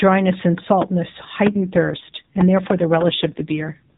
dryness and saltness heighten thirst, and therefore the relish of the beer.